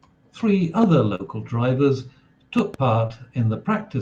Three other local drivers took part in the practice